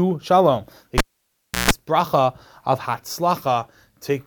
shalom. They this bracha of hatzlacha to